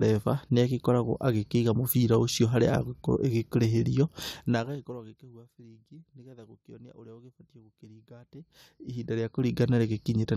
reffer nĩakoragwa agĩkĩiga mũbira ũcio harĩa hegũkorwo hakĩrĩhĩrio na agagĩkorwo agĩkĩhuha firibi nĩgetha gũkĩonia ũria abatie gũkĩringa rĩrĩa ihinda rĩa kũrĩnga rĩkinyire